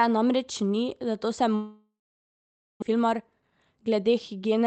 namreč ni, zato se filmar glede higiene